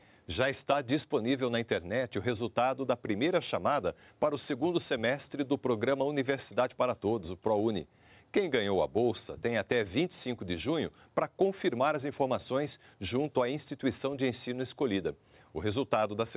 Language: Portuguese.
Já está disponível na internet o resultado da primeira chamada para o segundo semestre do programa Universidade para Todos, o ProUni. Quem ganhou a bolsa tem até 25 de junho para confirmar as informações junto à instituição de ensino escolhida. O resultado da